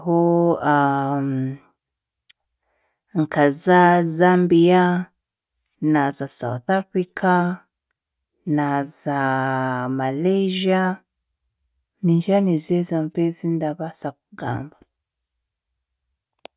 nkaza Zambia, naaza South Africa, naaza Maresia, ningira nizezo mpaho ezi ndabaasa kugamba.